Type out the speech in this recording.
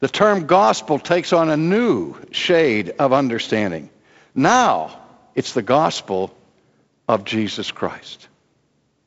the term gospel takes on a new shade of understanding. Now it's the gospel of Jesus Christ.